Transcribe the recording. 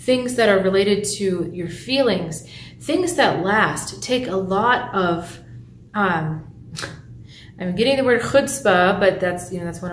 things that are related to your feelings, things that last take a lot of um, I'm getting the word chutzpah, but that's, you know, that's one